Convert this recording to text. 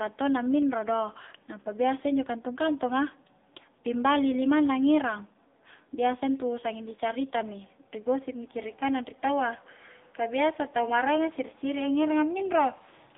kantong-kantong na minro do, nampa biasa injo kantong-kantonga pimbali limanna ngerang, biasa intu sanging di carita mi ri gospi mi kiri kanang ri taua ka biasa tau maraenga siri-siri angeranga minro